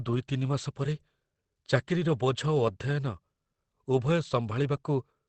ଦୁଇ ତିନି ମାସ ପରେ, ଚାକିରିର ବୋଝ ଓ ଅଧ୍ୟୟନ, ଉଭୟ ସମ୍ଭାଳିବାକୁ